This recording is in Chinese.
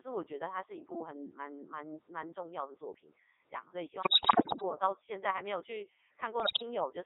是我觉得它是一部很蛮蛮蛮重要的作品。这样，所以希望大家如果到现在还没有去看过的听友，就